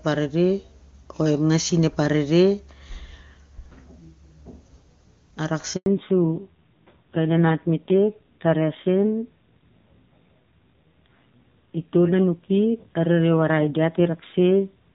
arere oh ep ngasin ep arere, arak sen sui kai nanat metek lar ia sen, itol anuki arere warai diat irakse